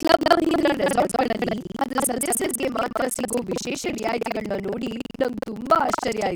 club Mahindra ರೆಸಾರ್ಟ್‌ಗಳಲ್ಲಿ ಅದ್ರ ಸದಸ್ಯರ್ಗೆ ಮಾತ್ರ ಸಿಗೋ ವಿಶೇಷ ರಿಯಾಯ್ತಿಗಳ್ನ ನೋಡಿ ನಂಗ್ ತುಂಬಾ ಆಶ್ಚರ್ಯ